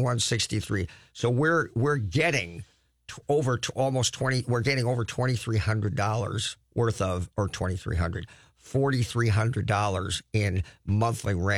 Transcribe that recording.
2163. So we're we're getting t- over t- almost 20 we're getting over $2300 worth of or 2300 $4300 in monthly rent